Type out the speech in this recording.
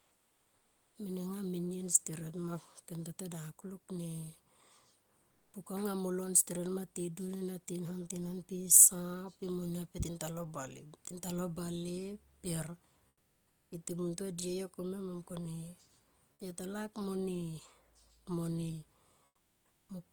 mene nga menie steret ma kem ta to dakulik ne pukanga molon steret ma ti dun ena tin han tin han pisa petintab balem talo ball per i ti muntua e die yo koma ma mung kone yo ta laik mone mone